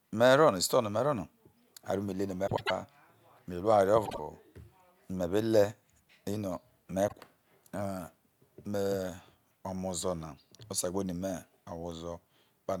isito na no me ro na aro ome ele no me kua me lu oware ovohi yo me be le ino me e o me e omo ozo na ose gbe oni me uhwo ozo ekpano